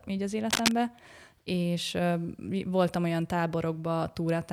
így az életemben, és voltam olyan táborokba,